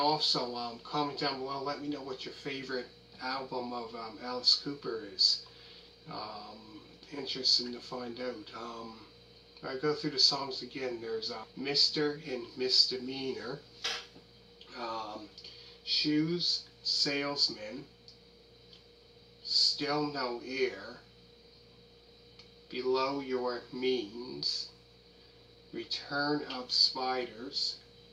also um, comment down below, let me know what your favorite album of um, Alice Cooper is. Um, interesting to find out. Um, I go through the songs again. There's Mr. Um, and Misdemeanor, um, Shoes, Salesman, Still No Air, below your means, return of spiders,